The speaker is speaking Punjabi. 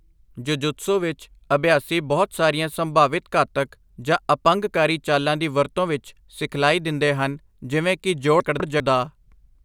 ਜੁਜੁਤਸੂ ਵਿੱਚ, ਅਭਿਆਸੀ ਬਹੁਤ ਸਾਰੀਆਂ ਸੰਭਾਵਿਤ ਘਾਤਕ ਜਾਂ ਅਪੰਗਕਾਰੀ ਚਾਲਾਂ ਦੀ ਵਰਤੋਂ ਵਿੱਚ ਸਿਖਲਾਈ ਦਿੰਦੇ ਹਨ, ਜਿਵੇਂ ਕਿ ਜੋੜ ਜਕੜ ਦਾਅ।